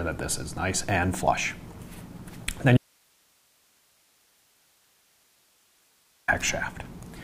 that this is nice and flush. Then hex shaft.